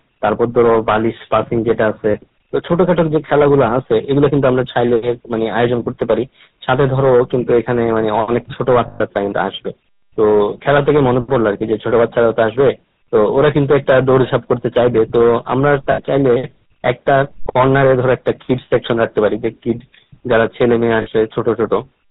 তারপর ধরো বালিশ পাসিং যেটা আছে তো ছোটখাটো যে খেলাগুলো আছে এগুলো কিন্তু আমরা চাইলে মানে আয়োজন করতে পারি সাথে ধরো কিন্তু এখানে মানে অনেক ছোট বাচ্চারা টাচ্চা কিন্তু আসবে তো খেলা থেকে মনে পড়লো আর কি যে ছোট বাচ্চারাও তো আসবে তো ওরা কিন্তু একটা দৌড়ঝাঁপ করতে চাইবে তো আমরা তাই- চাইলে একটা কর্নারে ধরো একটা কিড সেকশন রাখতে পারি যারা ছেলে মেয়ে আসে ছোট ছোট